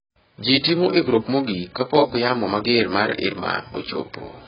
Ji timo ikruok mogik kapok yamo mager mar Irma ochopo